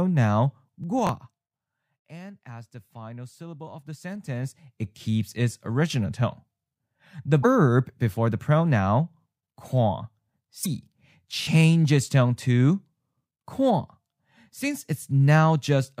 pronoun 我 and as the final syllable of the sentence, it keeps its original tone. The verb before the pronoun, quan, see, changes tone to quan. Since it's now just a